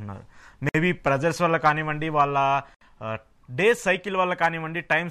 ఉంటున్నారు maybe pressures వల్ల కానివ్వండి వాళ్ళ డే సైకిల్ వల్ల కానివ్వండి టైం